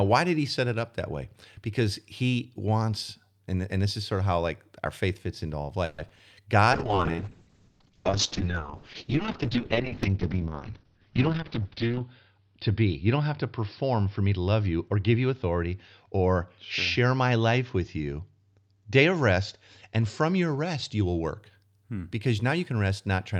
why did he set it up that way? Because he wants, and and this is sort of how like our faith fits into all of life. God wanted us to know you don't have to do anything to be mine. You hmm. don't have to do to be. You don't have to perform for me to love you or give you authority or sure. share my life with you. Day of rest, and from your rest, you will work. Hmm. Because now you can rest not trying